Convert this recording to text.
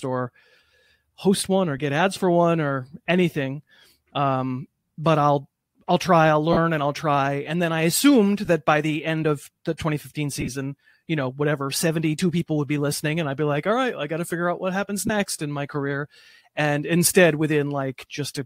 or host one or get ads for one or anything. Um, but I'll I'll try. I'll learn and I'll try. And then I assumed that by the end of the 2015 season, you know, whatever 72 people would be listening, and I'd be like, all right, I got to figure out what happens next in my career. And instead, within like just a